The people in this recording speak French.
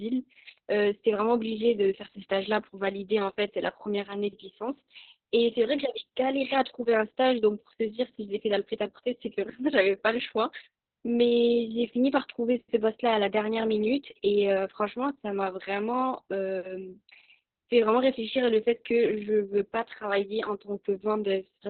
ville. Euh, c'était vraiment obligé de faire ce stage-là pour valider en fait la première année de licence. Et c'est vrai que j'avais galéré à trouver un stage, donc pour te dire si je l'ai fait dans le prêt-à-porter, c'est que vraiment j'avais pas le choix. Mais j'ai fini par trouver ce poste-là à la dernière minute et euh, franchement, ça m'a vraiment euh, fait vraiment réfléchir le fait que je veux pas travailler en tant que vendeuse.